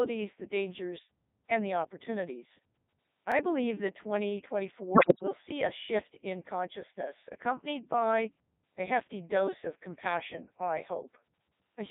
the dangers, and the opportunities. I believe that 2024 will see a shift in consciousness accompanied by a hefty dose of compassion, I hope. A